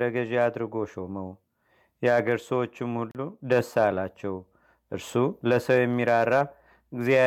ገዢ አድርጎ ሾመው የአገር ሰዎችም ሁሉ ደስ አላቸው እርሱ ለሰው የሚራራ